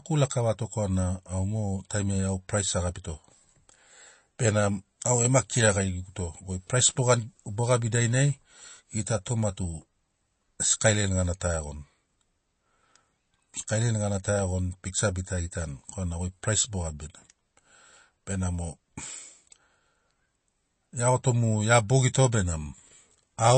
lakavato korana au mot aim a prize a gabito benamo au ema kiragiriguto goi prize bo gani bo gabi dainai gita toma tu skyline gana ta iagoni. Skyline gana ta iagoni piksa bita gitani korana goi prize bo gabi bene. Benamo iago to ia bogi to benamo au